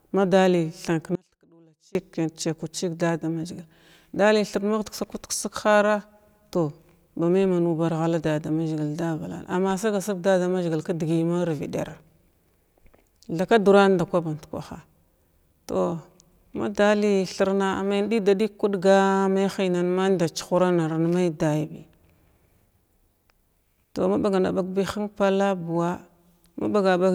madalay thiknathing chig karan chikutching dadamazəgil daləy thirn makasakutkasig lara’a tow ba may manubar ghala dadamazəgil davalan amma sirgasirg ka dadamazəgil ka dəgəy marvɗara takaduran ndakəy bandkwaha tow madali thirna ammay indida ɗig kakuɗga a may hənamma inda chuhuran rama in may dayyə tow maɓagawa ɓag nay hənga pala, buuwa ma ɓagaɓag